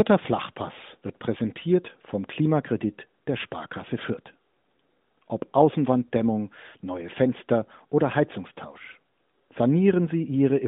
Fürther Flachpass wird präsentiert vom Klimakredit der Sparkasse Fürth. Ob Außenwanddämmung, neue Fenster oder Heizungstausch. Sanieren Sie Ihre